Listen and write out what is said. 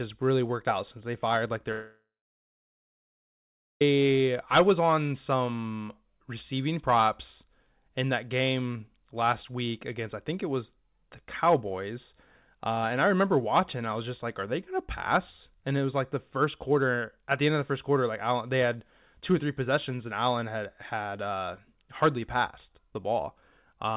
has really worked out since they fired like their they I was on some receiving props in that game last week against I think it was the Cowboys. Uh, and I remember watching, I was just like, are they going to pass? And it was like the first quarter, at the end of the first quarter, like Allen, they had two or three possessions and Allen had, had uh, hardly passed the ball.